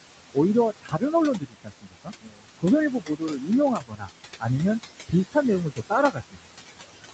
오히려 다른 언론들이 있지 않습니까? 네. 조선일보 보도를 인용하거나 아니면 비슷한 내용을 또 따라갔습니다. 아.